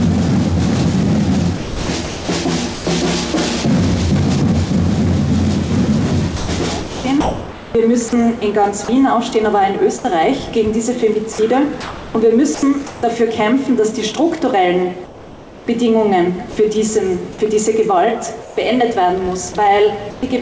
wir müssen in ganz Wien aufstehen, aber auch in Österreich gegen diese Femizide. Und wir müssen dafür kämpfen, dass die strukturellen Bedingungen für, diesen, für diese Gewalt beendet werden muss, weil die